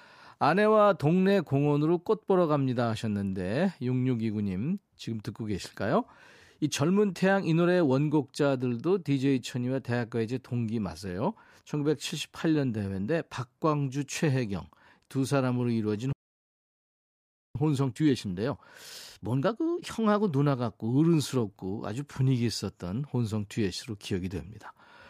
아내와 동네 공원으로 꽃 보러 갑니다 하셨는데 6629님 지금 듣고 계실까요? 이 젊은 태양 이 노래의 원곡자들도 DJ 천이와 대학가의제 동기 맞아요. 1978년 대회인데 박광주 최혜경 두 사람으로 이루어진 혼성 듀엣인데요. 뭔가 그 형하고 누나 같고 어른스럽고 아주 분위기 있었던 혼성 듀엣으로 기억이 됩니다.